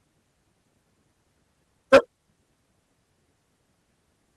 Đ-